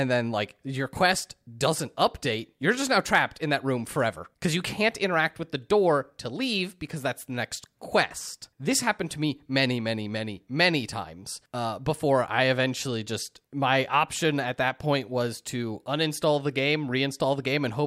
and then like your quest doesn't update, you're just now trapped in that room forever because you can't interact with the door to leave because that's the next quest. This happened to me many, many, many, many times uh, before I eventually just, my option at that point was was to uninstall the game, reinstall the game, and hope